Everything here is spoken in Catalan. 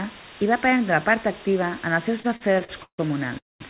i va prendre part activa en els seus afers comunals.